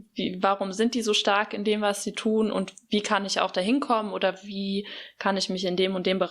warum sind die so stark in dem, was sie tun und wie kann ich auch dahin kommen oder wie kann ich mich in dem und dem